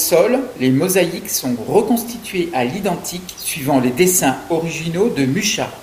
sol, les mosaïques sont reconstituées à l'identique suivant les dessins originaux de Mucha.